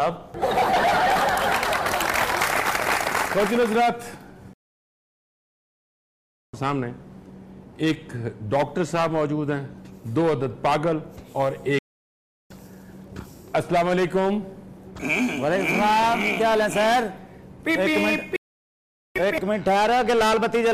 जनाब सोचिए सामने एक डॉक्टर साहब मौजूद हैं दो अदद पागल और अस्सलाम वालेकुम क्या हाल है सर एक मिनट ठहरो के लाल बत्ती